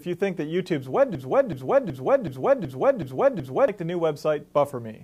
you think that YouTube's web like the new website BufferMe.